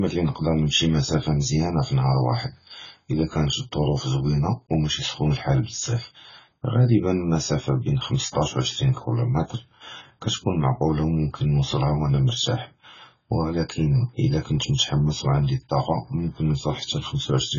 בְּלִי נְקַדֶּר נְמְשִי מַסַּפַּה מְזִיּאַנָה פַּנְהַאר וַחְד, אִיָּא קָאן גָּאט צּוּרוּף זוּיִנָה וּמַאְשִי סְחוּון הָאַל זַבַּא, גַּלְבַּאן מַסַּפַּה בֵּין חָמְשְטַאש עֶשְרִין קִילּוּמֶטר כְּתוֹכּוּן מְעַקּוּלָה וּמُمْכֵּן נוֹשֵלְהָא וַאַנַּא מְרְתַּח, וּלָקִין אִלָּא קְנְת מְתַחַמֵּס וְעַנְדִי טַאקַּה נְקַדֶּר נוֹשֵל חַתַּא חָמְשָה וְעֶשְרִין